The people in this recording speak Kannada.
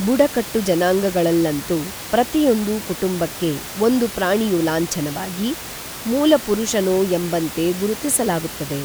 ಬುಡಕಟ್ಟು ಜನಾಂಗಗಳಲ್ಲಂತೂ ಪ್ರತಿಯೊಂದು ಕುಟುಂಬಕ್ಕೆ ಒಂದು ಪ್ರಾಣಿಯು ಲಾಂಛನವಾಗಿ, ಮೂಲಪುರುಷನೋಎಂಬಂತೆ ಗುರುತಿಸಲಾಗುತ್ತದೆ.